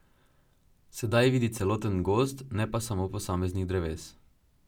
Sedaj vidi celoten gozd, ne pa samo posameznih dreves.